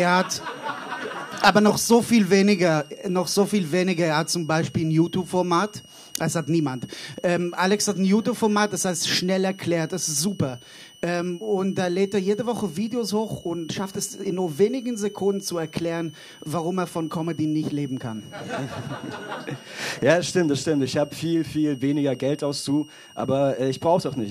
Er hat aber noch so viel weniger, noch so viel weniger hat zum Beispiel ein YouTube-Format. Das hat niemand. Ähm, Alex hat ein YouTube-Format, das heißt schnell erklärt, das ist super. Ähm, und da lädt er jede Woche Videos hoch und schafft es in nur wenigen Sekunden zu erklären, warum er von Comedy nicht leben kann. ja, stimmt, das stimmt. Ich habe viel, viel weniger Geld aus aber äh, ich brauche es auch nicht.